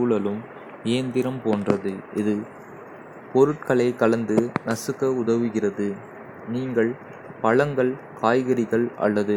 சுழலும் இயந்திரம் போன்றது, இது பொருட்களைக் கலந்து நசுக்க உதவுகிறது. நீங்கள் பழங்கள், காய்கறிகள் அல்லது